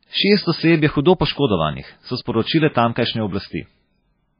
Šest oseb je hudo poškodovanih, so sporočile tamkajšnje oblasti.